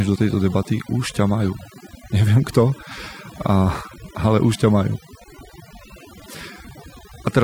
do tejto debaty, už ťa majú. Neviem kto, a, ale už ťa majú. A